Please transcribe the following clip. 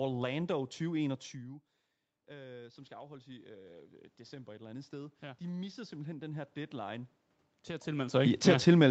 Orlando 2021, uh, øh, som skal afholdes i uh, december et eller andet sted. Ja. De missede simpelthen den her deadline. Til at tilmelde sig, ikke? Ja, til at tilmelde